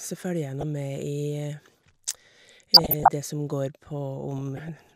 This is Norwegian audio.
Så følger jeg nå med i det som går på om